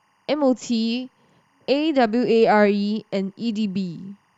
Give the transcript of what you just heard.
M O T A W A R E and E D B